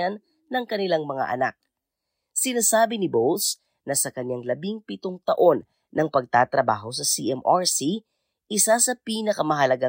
ng kanilang mga anak. Sinasabi ni Bowles na sa kanyang labing pitong taon ng pagtatrabaho sa CMRC, isa sa pinakamahalagang